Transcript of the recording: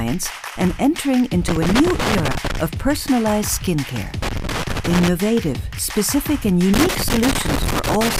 science and entering into a new era of personalized skincare innovative, specific and unique solutions for all